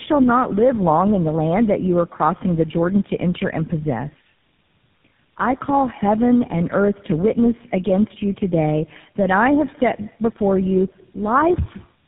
shall not live long in the land that you are crossing the Jordan to enter and possess. I call heaven and earth to witness against you today that I have set before you life